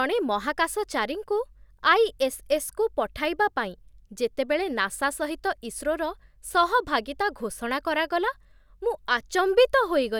ଜଣେ ମହାକାଶଚାରୀଙ୍କୁ ଆଇ.ଏସ୍.ଏସ୍.କୁ ପଠାଇବା ପାଇଁ ଯେତେବେଳେ ନାସା ସହିତ ଇସ୍ରୋର ସହଭାଗିତା ଘୋଷଣା କରାଗଲା, ମୁଁ ଆଚମ୍ବିତ ହୋଇଗଲି!